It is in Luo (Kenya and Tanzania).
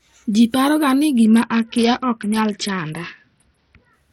"Ji paroga ni 'gima akia ok nyal chanda'.